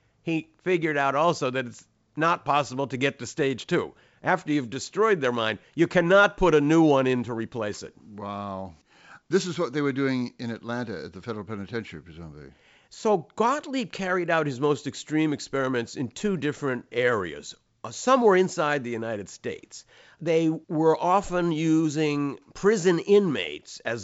he figured out also that it's not possible to get to stage two. After you've destroyed their mind, you cannot put a new one in to replace it. Wow. This is what they were doing in Atlanta at the federal penitentiary, presumably. So Gottlieb carried out his most extreme experiments in two different areas. Uh, somewhere inside the United States. They were often using prison inmates as